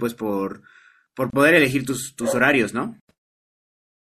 pues por, por poder elegir tus, tus horarios, ¿no?